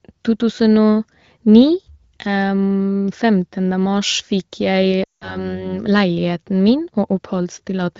to tusen og ni, femtende mars, fikk jeg leiligheten min og oppholdstillatelse.